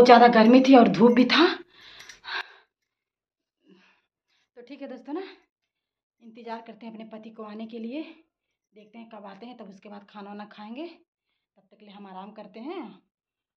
ज़्यादा गर्मी थी और धूप भी था तो ठीक है दोस्तों ना इंतज़ार करते हैं अपने पति को आने के लिए देखते हैं कब आते हैं तब उसके बाद खाना वाना खाएंगे तब तक के लिए हम आराम करते हैं